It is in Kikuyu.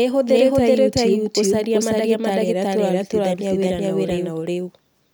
Nĩ hũthĩrĩte YouTube gũcaria mandagĩtarĩ arĩa tũrarutithania wĩra nao riu.